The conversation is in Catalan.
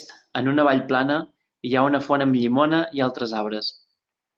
en una vall plana, hi ha una font amb llimona i altres arbres.